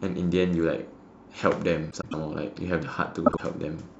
and in the end you like help them some more you have the heart to go help them